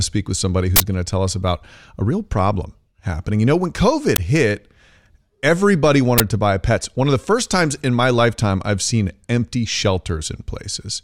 speak with somebody who's going to tell us about a real problem happening. You know, when COVID hit, everybody wanted to buy pets. One of the first times in my lifetime I've seen empty shelters in places.